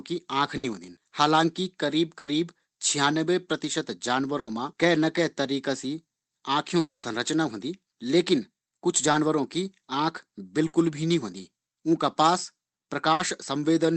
की आँख नी होदिन। हालांकि छियानबे प्रतिशत जानवरो की आँख होंदिन, परन्तु कुछ जानवरो की आँख नी होदिन लेकिन उंका पास प्रकाश सवेदनशील